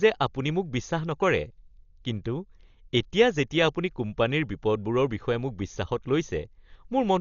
যে আপুনি মোক বিশ্বাস নকৰে কিন্তু এতিয়া যেতিয়া আপুনি কোম্পানীৰ বিপদবোৰৰ বিষয়ে মোক বিশ্বাসত কৈছে, মোৰ